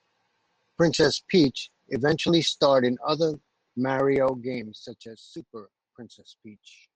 Princess Peach eventually starred in other "Mario" games such as "Super Princess Peach".